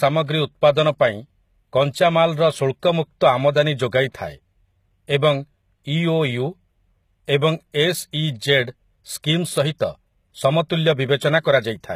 ସାମଗ୍ରୀ ଉତ୍ପାଦନ ପାଇଁ କଞ୍ଚାମାଲର ଶୁଳ୍କମୁକ୍ତ ଆମଦାନୀ ଯୋଗାଇଥାଏ ଏବଂ ଇଓୟୁ ଏବଂ ଏସ୍ଇଜେଡ୍ ସ୍କିମ୍ ସହିତ ସମତୁଲ୍ୟ ବିବେଚନା କରାଯାଇଥାଏ